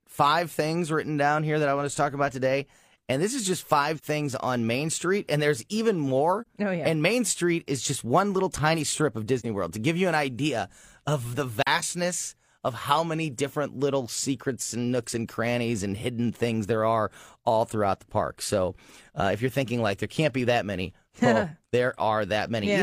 five things written down here that I want to talk about today. And this is just five things on Main Street, and there's even more. Oh, yeah. And Main Street is just one little tiny strip of Disney World to give you an idea of the vastness of how many different little secrets and nooks and crannies and hidden things there are all throughout the park. So uh, if you're thinking like there can't be that many, well, there are that many, yeah.